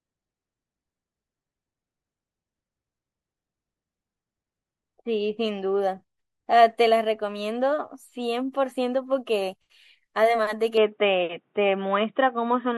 Sí, sin duda. Ah, te la recomiendo 100% porque además de que te, te muestra cómo son